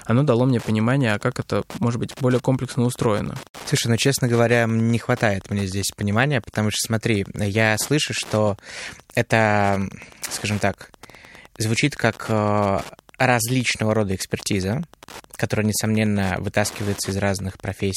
оно дало мне понимание, а как это, может быть, более комплексно устроено. Слушай, ну, честно говоря, не хватает мне здесь понимания, потому что, смотри, я слышу, что это, скажем так, звучит как э, различного рода экспертиза, которая, несомненно, вытаскивается из разных профессий,